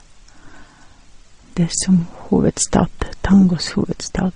Det som hovedstad tangos hovedstad.